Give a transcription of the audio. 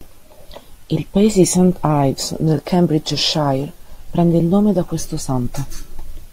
Il paese di St Ives nel Cambridgeshire prende il nome da questo santo.